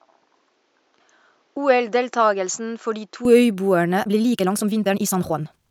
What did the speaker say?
OL-deltagelsen for de to øyboerne ble like lang som vinteren i San Juan.